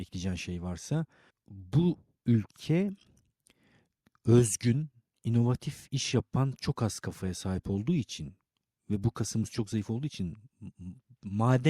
ekleyeceğin şey varsa bu ülke özgün inovatif iş yapan çok az kafaya sahip olduğu için ve bu kasımız çok zayıf olduğu için maden